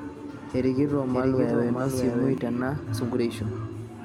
erikito malwea weno simui teina sunkureisho.